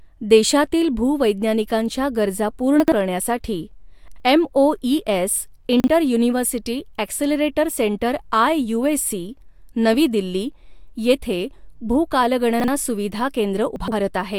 देशातील भू वैज्ञानिकांच्या गरजा पूर्ण करण्यासाठी MoES inter university accelerator centre IUAC, नवी दिल्ली येथे भू कालगणना सुविधा केंद्र उभारत आहे.